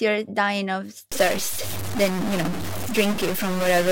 you're dying of thirst, then, you know, drink it from whatever